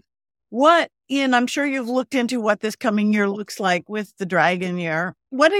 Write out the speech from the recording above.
What, Ian, I'm sure you've looked into what this coming year looks like with the dragon year. What do